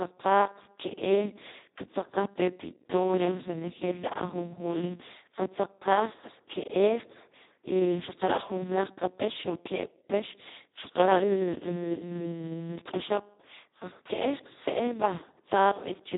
qaj qaqke'ej qatzaq qaj pepitoria renejeel la' ajonjolí qatzaq qajkaqe'ej xaqara' jun o keb' pex xaqara' li k'axab' qaqke'ej qake'ej